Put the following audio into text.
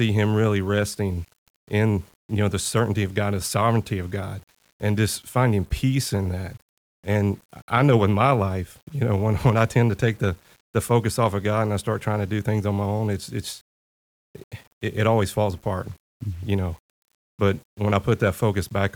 him really resting in you know the certainty of God, the sovereignty of God, and just finding peace in that. And I know with my life, you know, when, when I tend to take the, the focus off of God and I start trying to do things on my own, it's it's it, it always falls apart. Mm-hmm. You know, but when I put that focus back